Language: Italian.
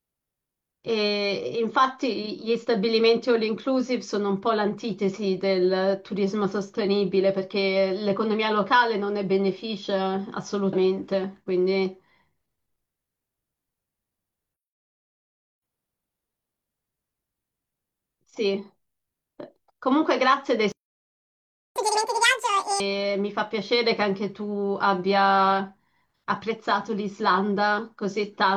E infatti gli stabilimenti all inclusive sono un po' l'antitesi del turismo sostenibile perché l'economia locale non ne beneficia assolutamente. Quindi sì. Comunque grazie dei suggerimenti di viaggio e mi fa piacere che anche tu abbia apprezzato l'Islanda così